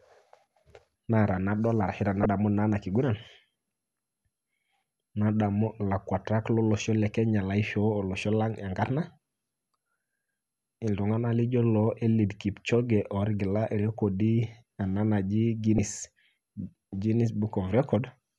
naa tenadol ashu tenadamu naa enakiguran, nadamu lakwetak lolosho lekenya loishoo olosho lang enkarna ,iltunganak laijo eliud kipchoge lootigila irekodi ena naji book of records